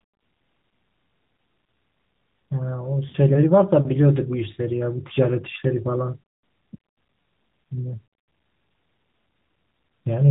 Ha, o şeyleri varsa biliyordur bu işleri ya. Bu ticaret işleri falan. Yani